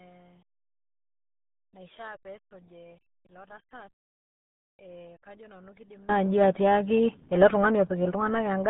naishaa pesuji ilo tasat, kajo nanu kidim nai atiaki ele tung'ani opik iltung'anak